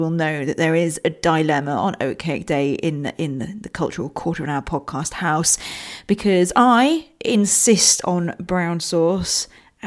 will know that there is a dilemma on Oatcake Day in in the cultural quarter of an hour podcast house, because I insist on brown sauce,